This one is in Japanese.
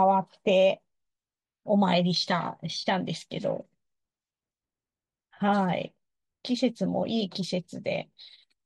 ってお参りした、したんですけど、はい。季節もいい季節で。